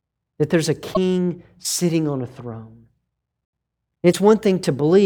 that there's a king sitting on a throne. It's one thing to believe